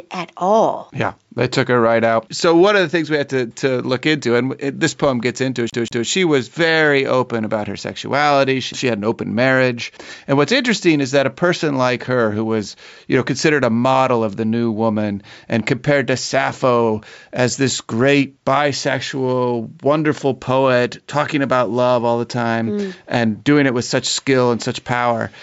at all. Yeah. They took her right out. So one of the things we had to, to look into, and it, this poem gets into it, she was very open about her sexuality. She, she, had an open marriage. And what's interesting is that a person like her, who was, you know, considered a model of the new woman and compared to Sappho as this great bisexual, wonderful poet talking about love all the time mm. and doing it with such skill and such power,